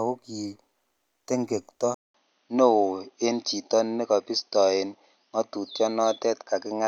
sko kitengetoo neo en chito nekobistoe ngotutonotet kakingat